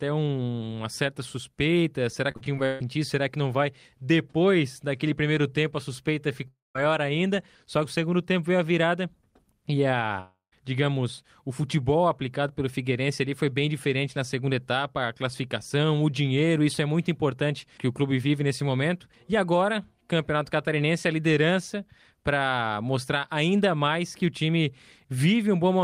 até um, uma certa suspeita, será que o time vai sentir, será que não vai? Depois daquele primeiro tempo a suspeita ficou maior ainda, só que o segundo tempo veio a virada e a digamos, o futebol aplicado pelo Figueirense ali foi bem diferente na segunda etapa, a classificação, o dinheiro, isso é muito importante que o clube vive nesse momento. E agora, Campeonato Catarinense, a liderança para mostrar ainda mais que o time vive um bom